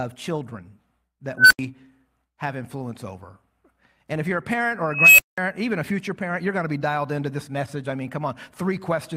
of children that we have influence over. And if you're a parent or grandparent, even a future parent, you're going to be dialed into this message. I mean, come on, three questions